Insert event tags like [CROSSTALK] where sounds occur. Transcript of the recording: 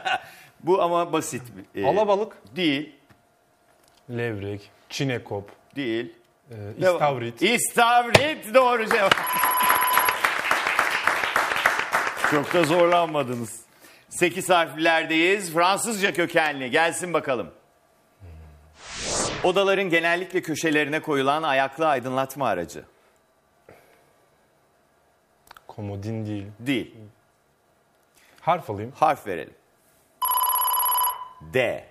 [LAUGHS] Bu ama basit. E, Alabalık. Değil. Levrek, çinekop. Değil. E, istavrit. İstavrit doğru cevap. Çok da zorlanmadınız. 8 harflerdeyiz. Fransızca kökenli. Gelsin bakalım. Odaların genellikle köşelerine koyulan ayaklı aydınlatma aracı. Komodin değil. Değil. Harf alayım. Harf verelim. D.